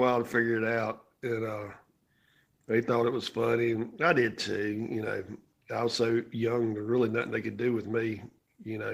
while to figure it out, and uh, they thought it was funny, and I did too. You know, I was so young, there really nothing they could do with me. You know,